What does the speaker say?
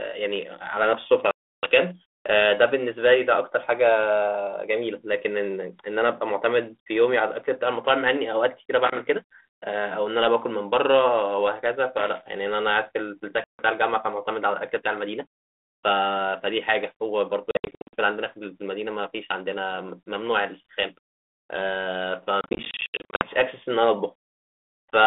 يعني على نفس السفره المكان آه، ده بالنسبه لي ده اكتر حاجه جميله لكن ان ان انا ابقى معتمد في يومي على الاكل بتاع المطاعم مع اني اوقات كتيره بعمل كده آه، او ان انا باكل من بره وهكذا فلا يعني ان انا قاعد في ال- في السكن بتاع الجامعه فمعتمد على الاكل بتاع المدينه ف... فدي حاجه هو برضو يعني في مشكله عندنا في ال- في المدينه ما فيش عندنا م- ممنوع السخان آه، فما فيش ما فيش اكسس ان انا اطبخ